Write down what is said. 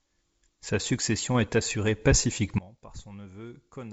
Sa succession est assurée pacifiquement par son neveu Conall